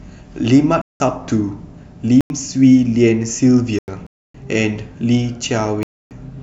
Limat Sabtu Lim Swee Lian Sylvia and Li Jiawei